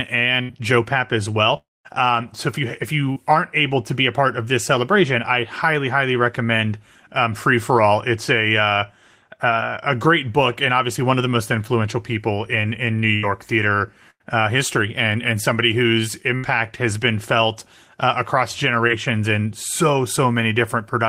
and Joe Papp as well. Um, so if you if you aren't able to be a part of this celebration, I highly, highly recommend um, Free for All. It's a. Uh, uh, a great book and obviously one of the most influential people in in New York theater uh, history and and somebody whose impact has been felt uh, across generations in so so many different